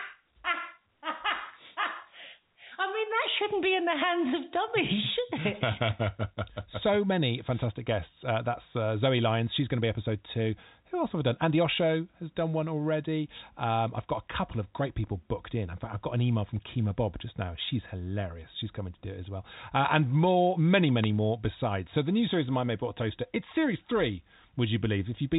shouldn't be in the hands of dummies, should it? so many fantastic guests. Uh, that's uh, Zoe Lyons. She's going to be episode two. Who else have I done? Andy Osho has done one already. Um, I've got a couple of great people booked in. In fact, I've got an email from Kemah Bob just now. She's hilarious. She's coming to do it as well. Uh, and more, many, many more besides. So the new series of My Maid Toaster, it's series three, would you believe, if you've been